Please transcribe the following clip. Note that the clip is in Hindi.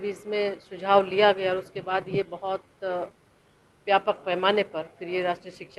भी इसमें सुझाव लिया गया और उसके बाद ये बहुत व्यापक पैमाने पर फिर ये राष्ट्रीय शिक्षा